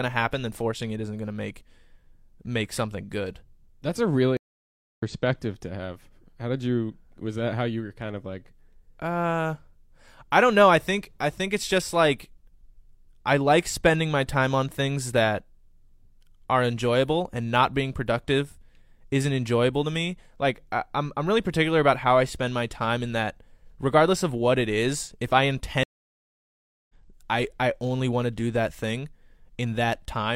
to happen, then forcing it isn't going to make make something good. That's a really perspective to have. How did you was that how you were kind of like uh I don't know. I think I think it's just like I like spending my time on things that are enjoyable and not being productive isn't enjoyable to me. Like I, I'm I'm really particular about how I spend my time in that regardless of what it is, if I intend I, I only want to do that thing in that time.